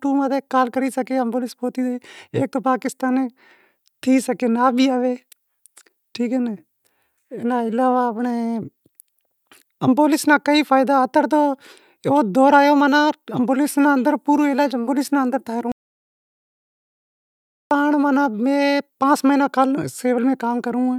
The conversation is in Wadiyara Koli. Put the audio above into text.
ماتھے کال کری سگھے، ایک تو پاکستان اے، تھی سگھے ناں بھی آوے، ٹھیک اے ناں، ایئے ناں علاوہ پولیس ناں کئی فائدا سیں، پانس مہینا سول